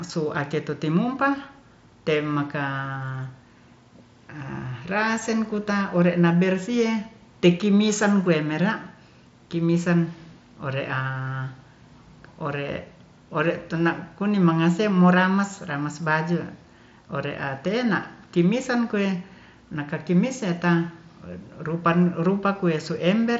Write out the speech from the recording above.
su ake tutimumpa te'maka a rasen kuta ore'na bersi'e tekimisan kue mera' kimisan ore'a ore' tuni mongase moramas-ramas baju ore'a te'ena timisan koe nakakimis se'ta rupan rupa kue suember